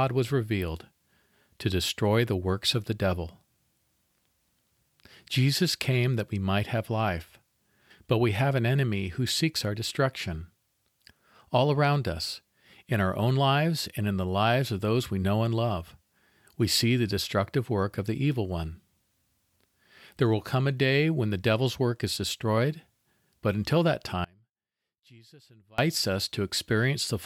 was revealed, to destroy the works of the devil. Jesus came that we might have life, but we have an enemy who seeks our destruction. All around us, in our own lives and in the lives of those we know and love, we see the destructive work of the evil one. There will come a day when the devil's work is destroyed, but until that time, invites us to experience the